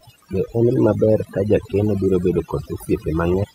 be en gima ber ka jakeno biro bedo kod osiepe mang'eny ?